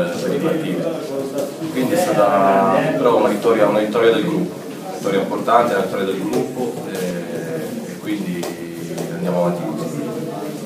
per ripartire. Quindi è stata però una vittoria, una vittoria del gruppo, una vittoria importante, una vittoria del gruppo e, eh, e quindi andiamo avanti così.